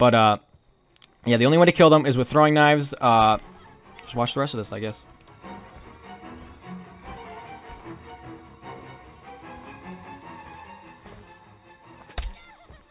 But uh, yeah, the only way to kill them is with throwing knives. Uh, just watch the rest of this, I guess.